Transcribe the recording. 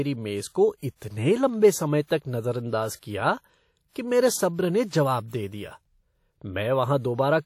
मेरी मेज़ को इतने लंबे समय तक नज़रअंदाज़ किया कि मेरे सब्र ने जवाब दे दिया। मैं वहाँ दोबारा